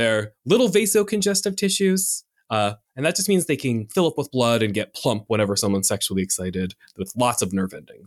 they're little vasocongestive tissues. Uh, and that just means they can fill up with blood and get plump whenever someone's sexually excited with lots of nerve endings.